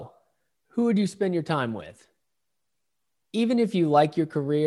Who would you spend your time with? Even if you like your career